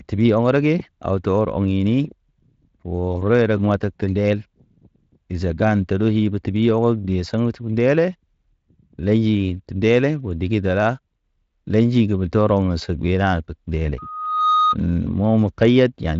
Tibi ɔŋ rege aw te ɔr ini, re ɔreg mata tek ndel, iza gan te de i be te i ɔg. Be saŋ te ndele Lḛnji dḛle o digi dala, lḛnji be tɔl rɔŋ se ge nak, Dele, mome kayiat yani